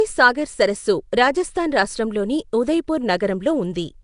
సాగర్ సరస్సు రాజస్థాన్ రాష్ట్రంలోని ఉదయపూర్ నగరంలో ఉంది.